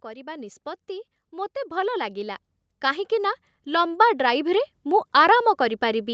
କରିବା ନିଷ୍ପତ୍ତି ମୋତେ ଭଲ ଲାଗିଲା, କାହିଁକି ନା ଲମ୍ବା ଡ୍ରାଇଭ୍‌ରେ ମୁଁ ଆରାମ କରିପାରିବି।